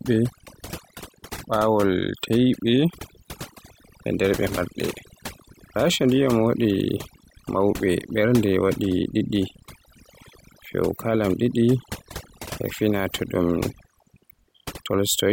baawol leydi, e nder ɓe marɗe. Russia ndiyam waɗi mawɓe ɓernde waɗi ɗiɗi fow e kalam ɗiɗi e fina, no ɗum Tolstoy,